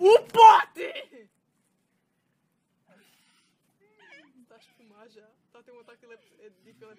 O pote! Está a espumar já. Está a ter um ataque de